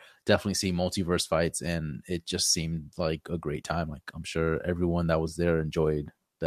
Definitely see multiverse fights, and it just seemed like a great time. Like I'm sure everyone that was there enjoyed the